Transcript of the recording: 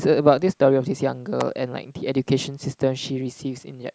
a about this story of this young girl and like the education system she receives in y~